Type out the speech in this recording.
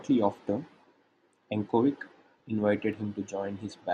after, Yankovic invited him to join his band.